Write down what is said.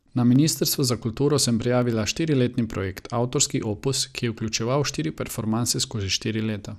Na ministrstvu za kulturo sem prijavila štiriletni projekt, avtorski opus, ki je vključeval štiri performanse skozi štiri leta.